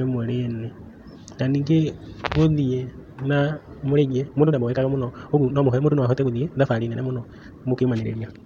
mũrĩ ene. Na ningĩ gũthiĩ na mũrĩ aingĩ, mũndũ ndamboekaga mũno ũguo mũndũ no ahote gũthiĩ thabarĩ nene mũno mũkĩũmanĩrĩria.